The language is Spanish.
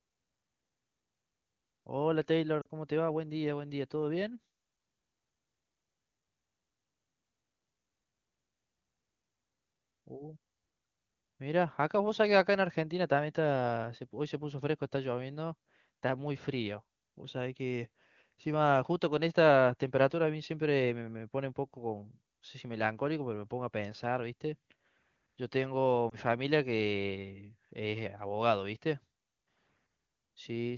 Hola Taylor, ¿cómo te va? Buen día, buen día, ¿todo bien? Uh, mira, acá vos sabés que acá en Argentina también está, se- hoy se puso fresco, está lloviendo, está muy frío. Vos sabés que encima justo con esta temperatura a mí siempre me, me pone un poco, con- no sé si melancólico, pero me pongo a pensar, ¿viste? Yo tengo familia que es abogado, ¿viste? Sí,